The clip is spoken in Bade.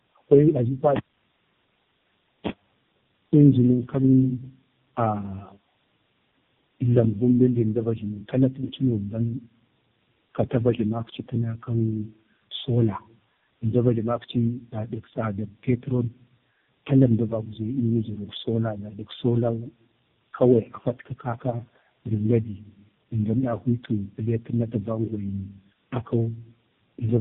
akwai azu kwaci injənən kan lambun bem be əmdan va jləmu tala atəmcəo əmdan kata va jləmakci tala kan solar əmdan va jləmakci gadək tsadak petron tala əmda vagwze wujərək solar gadak solau kawai. afatkə kaka dən nəbi əmdan dahwiitu pletən na atu van gwayin akai, əmda